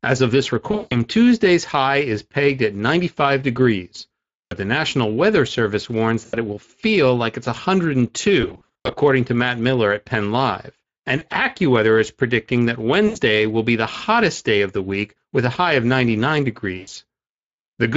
As of this recording, Tuesday's high is pegged at 95 degrees, the National Weather Service warns that it will feel like it's 102, according to Matt Miller at Penn Live. And AccuWeather is predicting that Wednesday will be the hottest day of the week with a high of 99 degrees. The